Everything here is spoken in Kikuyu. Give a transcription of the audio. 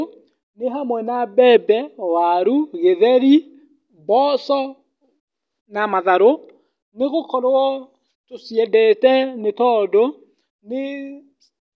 nĩ hamwe na mbembe, waru, gĩtheri, mboco, na matharũ. Nĩ gũkorwo tũciendete nĩ tondũ, nĩ